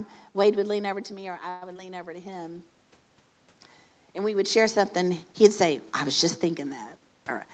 Wade would lean over to me or I would lean over to him and we would share something, he'd say, I was just thinking that, or